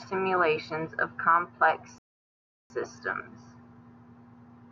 simulations of complex systems.